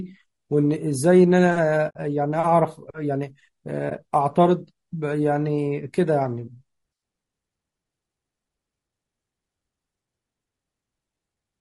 وان ازاي ان انا آه، يعني اعرف يعني آه، اعترض ب- يعني كده يعني